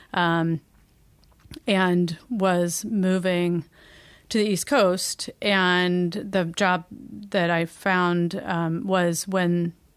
Um, and was moving to the East Coast, and the job that I found um, was when